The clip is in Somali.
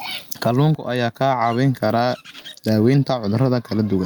Kalluunka ayaa kaa caawin kara daaweynta cudurrada kala duwan.